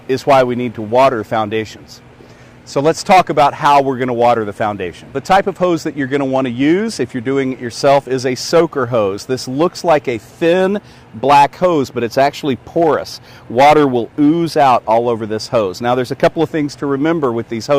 is why we need to water foundations. So let's talk about how we're going to water the foundation. The type of hose that you're going to want to use if you're doing it yourself is a soaker hose. This looks like a thin black hose, but it's actually porous. Water will ooze out all over this hose. Now there's a couple of things to remember with these